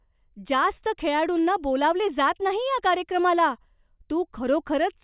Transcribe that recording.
जास्त खेळाडूंना बोलावले जात नाही या कार्यक्रमाला. तू खरोखरच